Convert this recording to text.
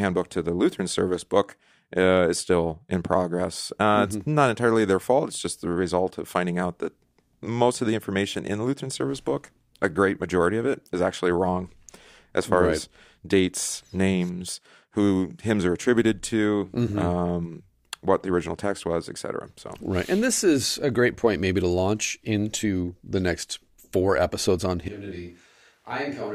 handbook to the Lutheran Service book, uh, is still in progress. Uh, mm-hmm. It's not entirely their fault. It's just the result of finding out that most of the information in the Lutheran Service book, a great majority of it, is actually wrong as far right. as dates, names, who hymns are attributed to, mm-hmm. um, what the original text was, etc. So right, and this is a great point, maybe to launch into the next four episodes on hymnody. I encountered